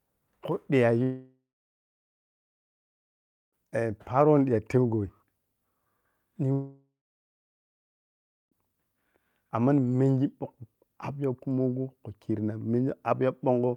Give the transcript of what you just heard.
khudiya yi eh. paro weh niɓita tebgoi nhiyiwehgho amma nimengi boh kwuh abya kumoyo khu khirina miya ab yabongho